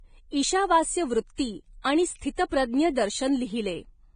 ईशावास्यवृत्ति आणि स्थितप्रज्ञ दर्शन लिहिले.